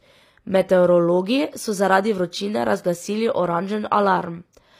Meteorologi so zaradi vročine razglasili oranžen alarm.